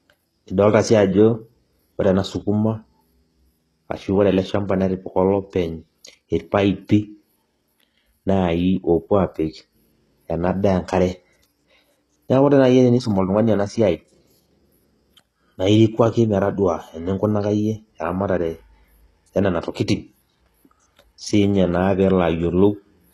nidolita sii ajo ore ena sukuma ashuu ore ele shamba netipika olopeny irpaipi oopuo aapik ele shamba enkare neeku ore naaji tenisum oltung'ani ene siai naa iriku ake metodua eninkunaka iyie nenatokit peelo ayiolou